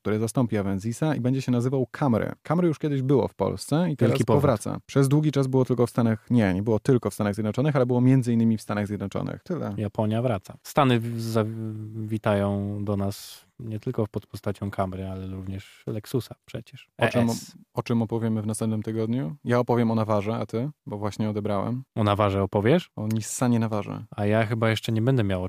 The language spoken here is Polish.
który zastąpi Avensisa i będzie się nazywał Camry. Camry już kiedyś było w Polsce i teraz Wielki powraca. Przez długi czas było tylko w Stanach, nie, nie było tylko w Stanach Zjednoczonych, ale było między innymi w Stanach Zjednoczonych. Tyle. Japonia wraca. Stany witają do nas nie tylko pod postacią Camry, ale również Lexusa przecież. O czym, e o czym, opowiemy w następnym tygodniu? Ja opowiem o Nawarze, a ty? Bo właśnie odebrałem. O Nawarze opowiesz? O Nissanie Nawarze. A ja chyba jeszcze nie będę miał o